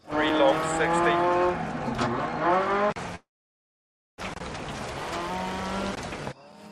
Three long, 60.